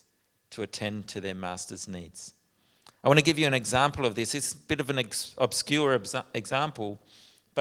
to attend to their master's needs. I want to give you an example of this. It's a bit of an ex- obscure example,